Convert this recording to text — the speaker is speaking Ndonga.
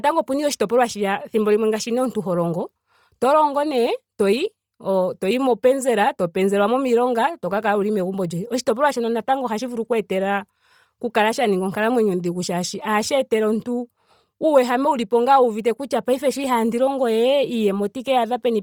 natango opena natango oshitopolwa shiya thimbo limwe ngaashi nee omuntu ho longo. oto longo nee. to yi- toyi mopenzela. to penzelwamo miilonga to ka kala wuli megumbo lyoye. Oshitopolwa shono natango ohashi vulu okweetela okukala sha ninga onkalamwenyo ondhigu molwaashoka ohashi etele omuntu uuwehame wulipo wuuviite ngaa kutya ngaashingeyi sho ihaandi longo we iiyemo otandi keyi adha we peni